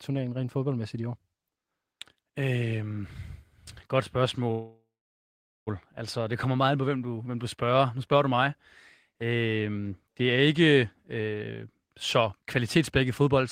turneringen rent fodboldmæssigt i år? Øhm, godt spørgsmål. Altså, det kommer meget på, hvem du, hvem du spørger. Nu spørger du mig. Øhm, det er ikke øh, så kvalitetsbækket fodbold,